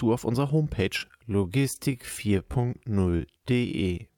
du auf unserer Homepage logistik4.0.de.